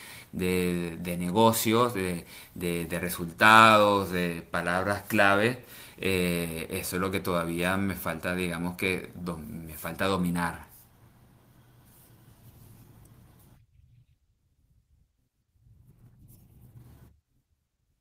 de, de negocios, de, de- de resultados, de palabras clave, eh, eso es lo que todavía me falta, digamos que, dom- me falta dominar.